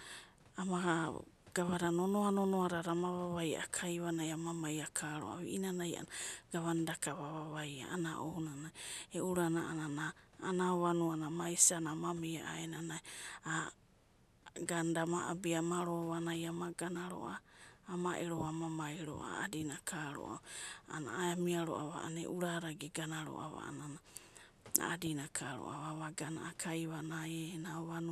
ama, gavada nonoa nonoadada ama vavai a'a kaivanai ama mai akaroava, ieinanai a'anana gavana daka vavavai ana ounanai, e'u urana a'ana a'a nao vanuanai amaisina, ama mia a'aenana, ganda ama abi ama ro vanai ama gana roa, ama ero, ama mai a'adina akaroava, a'ana amiaroava, e'u rada gegana roava a'anana a'adina akaroava, vagana a'a kaivanai nao